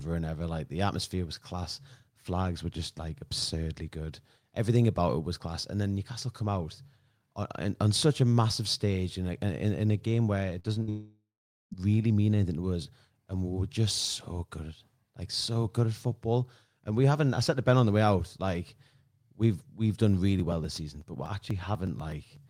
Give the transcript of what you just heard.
ever and ever. Like the atmosphere was class, flags were just like absurdly good. Everything about it was class, and then Newcastle come out on, on, on such a massive stage in a, in, in a game where it doesn't really mean anything to us, and we were just so good, at, like so good at football and we haven't. I said to Ben on the way out, like we've we've done really well this season, but we actually haven't like